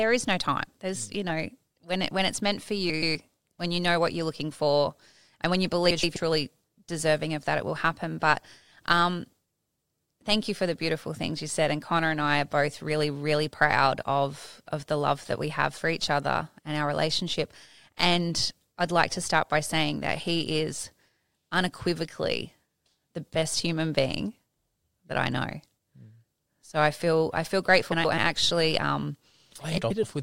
there is no time there's mm. you know when it when it's meant for you when you know what you're looking for and when you believe you're truly deserving of that it will happen but um, thank you for the beautiful things you said. And Connor and I are both really, really proud of of the love that we have for each other and our relationship. And I'd like to start by saying that he is unequivocally the best human being that I know. So I feel I feel grateful, and I actually um, I hit it off with